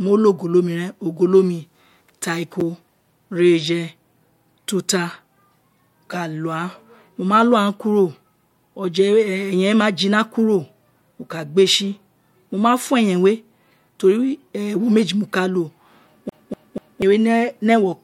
lo ogolo mi ren, ogolo mi, atariko, ighe reje, utata mo kalo aghan mo ma lo aghan kuro oje we eyen we ma fo eyen we teri ewo meji mo ka lo, mo eyen we ni ewo